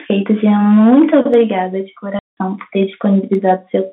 perfeito, Jean. Muito obrigada de coração por ter disponibilizado seu